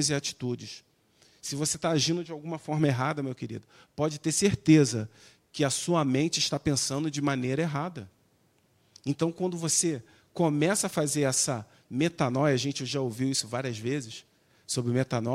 e atitudes. Se você está agindo de alguma forma errada, meu querido, pode ter certeza que a sua mente está pensando de maneira errada. Então, quando você começa a fazer essa metanoia, a gente já ouviu isso várias vezes sobre metanoia,